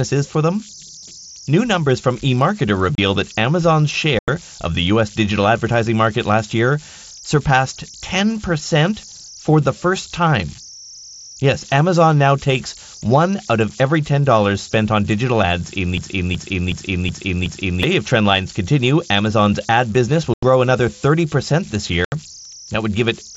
is for them? New numbers from eMarketer reveal that Amazon's share of the U.S. digital advertising market last year surpassed 10% for the first time. Yes, Amazon now takes one out of every $10 spent on digital ads in the say if trend lines continue, Amazon's ad business will grow another 30% this year that would give it